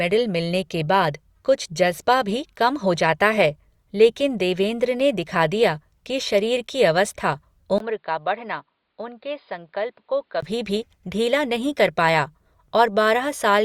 medal मिलने के बाद कुछ जज़्बा भी कम हो जाता है, लेकिन देवेन्द्र ने दिखा दिया कि शरीर की अवस्था, उम्र का बढ़ना, उनके संकल्प को कभी भी ढीला नहीं कर पाया और बारह साल